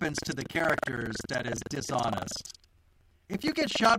to the characters that is dishonest. If you get shot